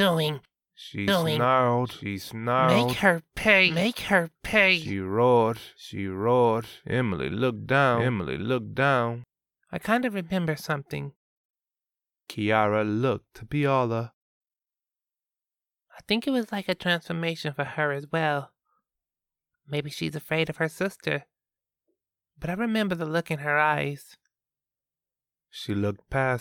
doing? she snarled. Make her pay, she roared. Emily looked down. I kind of remember something. Kiara looked to Pialla. I think it was like a transformation for her as well. Maybe she's afraid of her sister but I remember the look in her eyes. She looked past